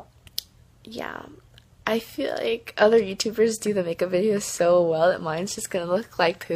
yeah, I feel like other YouTubers do the makeup videos so well that mine's just gonna look like